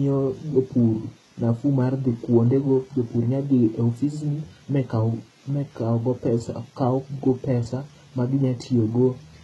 miyo jopur nafuu mar dhi kwonde go, jopur nyalo dhi e office ni mi kaw go pesa ma gi nyalo tiyo go